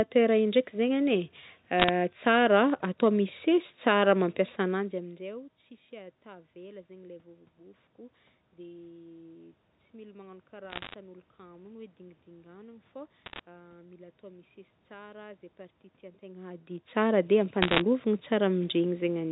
de simba koa zegny